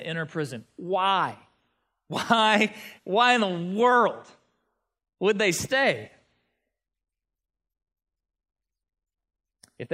inner prison. Why? Why? Why in the world would they stay? If